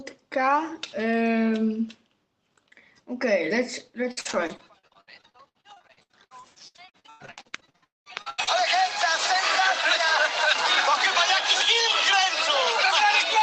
Um, okay, let's let's try.